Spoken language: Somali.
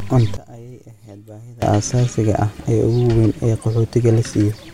Cunto ayaay ahayd baahida aasaasiga ah ee ugu weyn ee qaxootiga la siiyo.